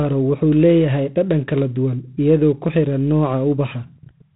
saaro wuxuu leeyahay dhadhan kala duwan iyadoo ku xiran nooca ubaxa.